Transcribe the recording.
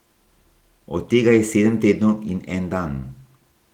Od tega je sedem tednov in en dan.